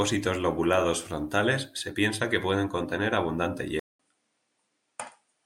depósitos lobulados frontales, se piensa que pueden contener abundante hielo.